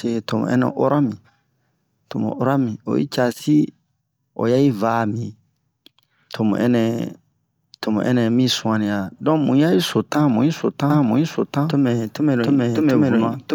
se tomu ɛnɛ oro mi to mu oro mi oyi casi o ya i va mi to mu ɛnɛ to mu ɛnɛ mi su'ani don mu ya i so tan mu yi so tan to mɛ to mɛro tomɛ vunu'a to